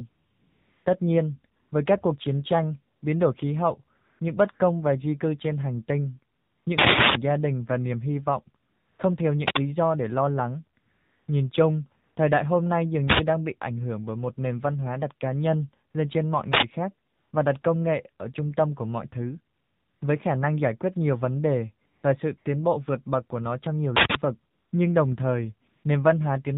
Tất nhiên, với các cuộc chiến tranh, biến đổi khí hậu, những bất công và di cư trên hành tinh, những khủng hoảng gia đình và niềm hy vọng, không thiếu những lý do để lo lắng. Nhìn chung, thời đại hôm nay dường như đang bị ảnh hưởng bởi một nền văn hóa đặt cá nhân lên trên mọi người khác và đặt công nghệ ở trung tâm của mọi thứ. Với khả năng giải quyết nhiều vấn đề và sự tiến bộ vượt bậc của nó trong nhiều lĩnh vực, nhưng đồng thời, Nền văn hóa tiến